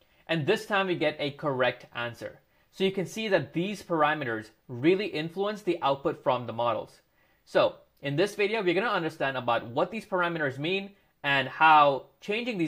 And this time we get a correct answer. So you can see that these parameters really influence the output from the models. So in this video, we're gonna understand about what these parameters mean and how changing these